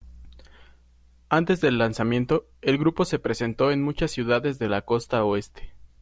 Antes del lanzamiento, el grupo se presentó en muchas ciudades de la costa oeste.